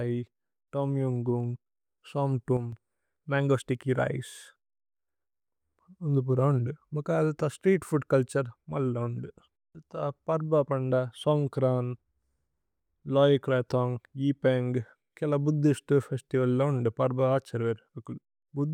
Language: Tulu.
Tom yum goong som tum. Mango sticky rice ഓന്ദു പുര ഓന്ദു ബക അദത സ്ത്രീത്। ഫൂദ് ചുല്തുരേ മല്ല ഓന്ദു। അദത പര്ബ പന്ദ സോന്ഗ്ക്രന്। ലോഇ ക്രഥോന്ഗ് ഇപേന്ഗ് കേല ബുദ്ധിസ്തു ഫേസ്തിവല് ല ഓന്ദു। പര്ബ അഛര്വേര് ഏകുലു